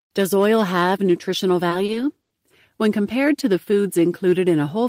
Does oil have nutritional value? When compared to the foods included in a whole